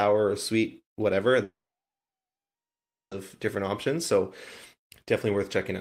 sour or a sweet whatever they of different options so definitely worth checking